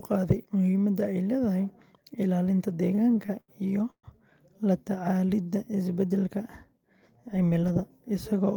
qaaday muhiimadda ay leedahay ilaalinta deegaanka iyo la tacaalidda isbeddelka cimilada, isaga